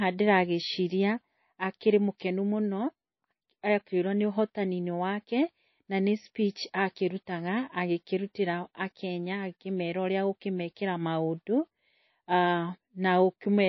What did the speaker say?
ndĩragĩciaria akĩrĩ mũkenu mũno akĩrwo nĩ ũhotani wake kana nĩ speech yake akĩrutaga, agĩkĩrutĩra akenya akĩmera maũndũ [ah ]nagũkĩmera